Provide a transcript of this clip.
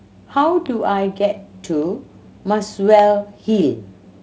how do I get to Muswell Hill